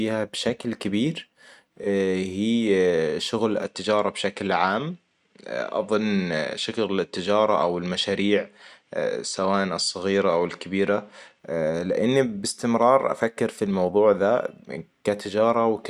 فيها بشكل كبير هي شغل التجارة بشكل عام أظن شغل التجارة او المشاريع سواء الصغيرة او الكبيرة لأن بأستمر أفكر في الموضوع ذا كتجارة